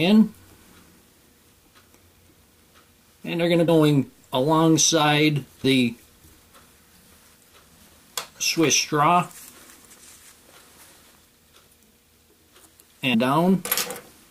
in. And they're going to be going alongside the Swiss straw and down.